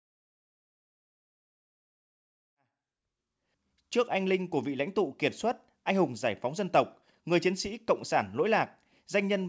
trong những ngày cuối cùng trước lúc người đi xa. Trước anh linh của vị lãnh tụ kiệt xuất, anh hùng giải phóng dân tộc, người chiến sĩ cộng sản lỗi lạc, danh nhân